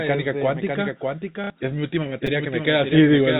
es de mecánica cuántica, es mi última materia que me queda, así digo, el